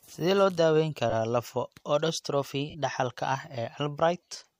Sidee loo daweyn karaa lafo-odystrophy dhaxalka ah ee Albright?